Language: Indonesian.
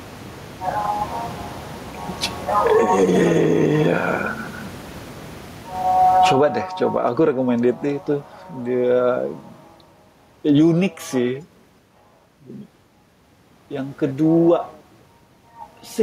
iya coba deh coba aku recommended itu dia unik sih yang kedua